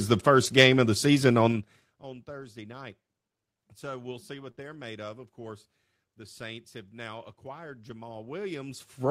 is the first game of the season on on Thursday night. So we'll see what they're made of. Of course, the Saints have now acquired Jamaal Williams from